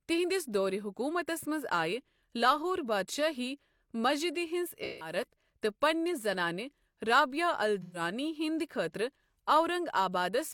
تہنٛد س دورِ حکومتس منز آیہ لاہور بادشاہی مسجِدِ ہنٛز عِمارت تہٕ پننہٕ زنانہٕ رابعہ الدُرانی ہندِ خٲطرٕ اورن٘گ آبادس